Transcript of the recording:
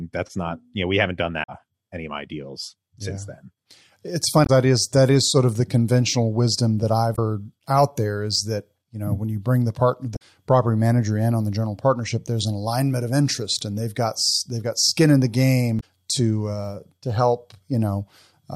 that's not you know we haven't done that any of my deals yeah. since then it's funny that is that is sort of the conventional wisdom that I've heard out there is that you know when you bring the part the property manager in on the general partnership, there's an alignment of interest, and they've got they've got skin in the game to uh, to help you know